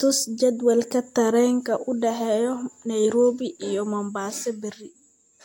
tus jadwalka tareenka u dhexeeya nairobi iyo mombasa berri